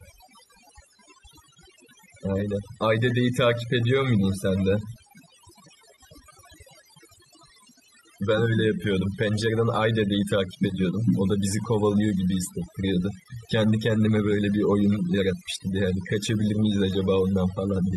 Aynen. Ay dedeyi takip ediyor muydun sen de? Ben öyle yapıyordum. Pencereden Ay dedeyi takip ediyordum. O da bizi kovalıyor gibi hissettiriyordu. Kendi kendime böyle bir oyun yaratmıştım yani. Kaçabilir miyiz acaba ondan falan